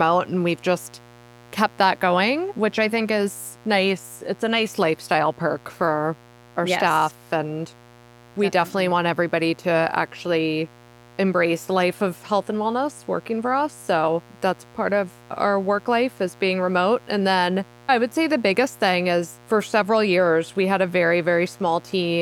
remote and we've just kept that going, which I think is nice. It's a nice lifestyle perk for our yes. staff. And we definitely. definitely want everybody to actually embrace life of health and wellness working for us. So that's part of our work life is being remote. And then I would say the biggest thing is for several years, we had a very, very small team